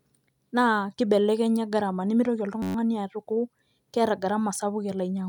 naa kibelekenya gharama. Nimitoki oltung'ani atuku, keeta gharama sapuk elo ainyang'u,